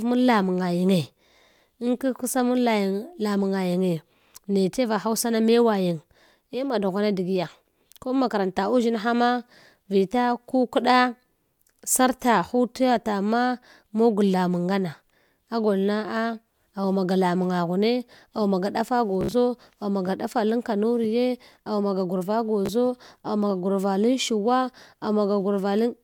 lawanga yinge, n kakuksamang lai lamnga yange nche va hausa na mewayang eh ma ɗughwana dagiya ko makaranta uʒshiha ma vita kukɗa sarta hutuwa tangma mogul lamang ngama agoha ah awa maga lamanga ghune, awa maga ɗafa gwoʒo, awa maga dafa lan kanuriye awa maga gurva gwoʒo awa maga gur valan shuwa au maga gurva lan